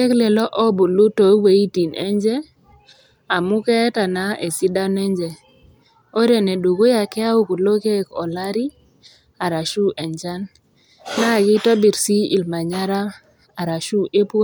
lelo oobulu too inwuetin enye amu keata naa esidano enye, ore ene dukuya keyau kulo keek olari, arashu enchan, naa keitobir sii olmanyara anaa epuo